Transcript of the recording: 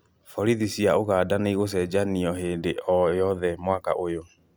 Borithi cia Ũganda nĩ igũcenjanio hĩndĩ o yothe mwaka ũyũ